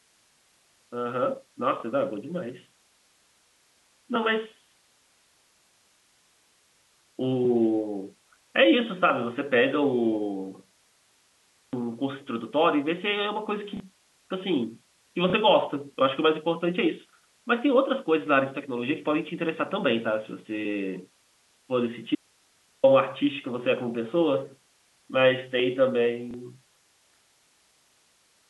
Aham. Nossa, não, é bom demais. Não, mas o... É isso, sabe? Você pega o... um curso introdutório e vê se é uma coisa que, tipo assim, que você gosta. Eu acho que o mais importante é isso. Mas tem outras coisas na área de tecnologia que podem te interessar também, tá? Se você for desse tipo, quão artística você é como pessoa, mas tem também...